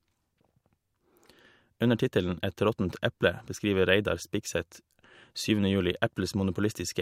Under tittelen "Et råttent eple" beskriver Reidar Spigseth 7. juli Apples monopolistiske